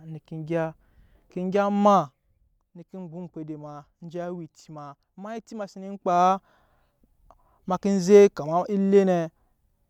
ne ke gya ke gya maa ne ke jut oŋmkpede ma en je awa eti ma ema eti m senee kpa ma ke zek kama ele nɛ